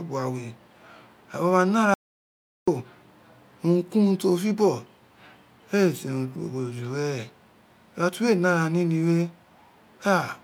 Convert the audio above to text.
otsegha we wo ma ne ura kuro urun ki urun ti o tsibo ee tse urun kporo juweer irati we ne ara roin we a